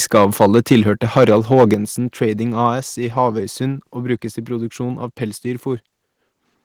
Fiskeavfallet tilhørte Harald Haagensen Trading AS i Havøysund, og brukes i produksjon av pelsdyrfor.